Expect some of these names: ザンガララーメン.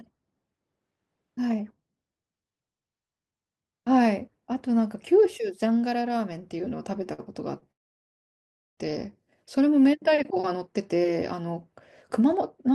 はい。はい。あとなんか九州ザンガララーメンっていうのを食べたことがあって、それも明太子が乗ってて、あの、熊本、な